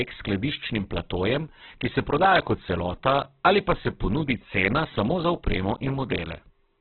s skladiščnim platojem, ki se prodaja kot celota ali pa se ponudi cena samo za opremo in modele.